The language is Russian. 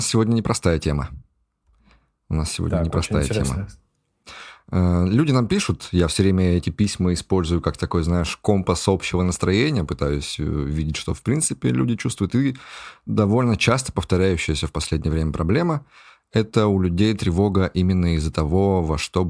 сегодня непростая тема. У нас сегодня так, непростая тема. Э, люди нам пишут, я все время эти письма использую как такой, знаешь, компас общего настроения, пытаюсь э, видеть, что в принципе люди чувствуют. И довольно часто повторяющаяся в последнее время проблема – это у людей тревога именно из-за того, во что